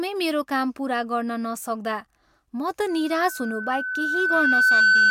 मेरो काम पुरा गर्न नसक्दा म त निराश हुनुबाहेक केही गर्न सक्दिनँ।